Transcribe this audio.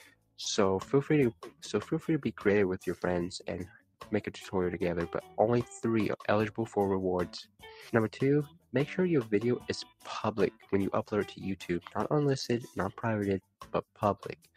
So feel free to so feel free to be creative with your friends and make a tutorial together, but only three are eligible for rewards. Number two, Make sure your video is public when you upload it to YouTube, not unlisted, not privated, but public.